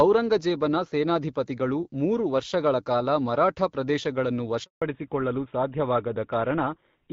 ಔರಂಗಜೇಬನ ಸೇನಾಧಿಪತಿಗಳು ಮೂರು ವರ್ಷಗಳ ಕಾಲ ಮರಾಠ ಪ್ರದೇಶಗಳನ್ನು ವಶಪಡಿಸಿಕೊಳ್ಳಲು ಸಾಧ್ಯವಾಗದ ಕಾರಣ